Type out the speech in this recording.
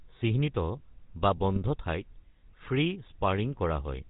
চিহ্নিত বা বন্ধ ঠাইত ফ্ৰী স্পাৰিং কৰা হয়।